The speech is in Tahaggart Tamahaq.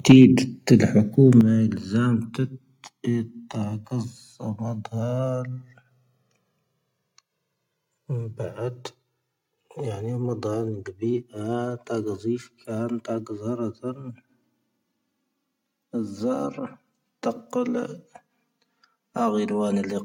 ⵜⵉⴷ, ⵜⵀⵉⵍ ⵀⵡⴽⵓⵎⴰ, ⵉⵍⵣⴰⴰⵎ ⵜⵉⴷ ⵜⴰⵇⵉⵣ ⵎⴰ'ⴷⵀⴰⵍ ⵎⴰ'ⴷⵀⴰⵍ. ⵎⴰ'ⴷⵀⴰⵍ, ⴳⴰⴱⴻⴻⵀⴰ ⵜⴰⵇⴰⵣⵉⴼ ⴽⴰ ⴰⵏ ⵜⴰⵇⴰⵣⴰⵔⴰ ⵜⴰⴳⴰⵣⵉⴼ ⴽⴰⵏ. ⵣⴰⵔ ⵜⴰⵇⴰⵍⴰ ⴰⵇⵉⵔ ⵏⴰⵏ